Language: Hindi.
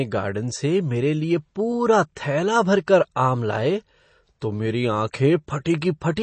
गार्डन से मेरे लिए पूरा थैला भरकर आम लाए तो मेरी आँखें फटी की फटी